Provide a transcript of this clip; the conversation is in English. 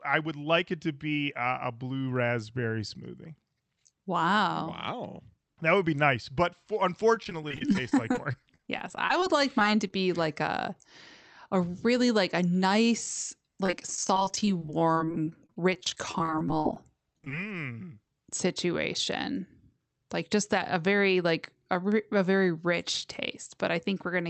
I would like it to be uh, a blue raspberry smoothie. Wow. Wow. That would be nice, but for, unfortunately, it tastes like corn. yes, I would like mine to be like a a really like a nice like salty, warm, rich caramel mm. situation like just that a very like a, a very rich taste but i think we're gonna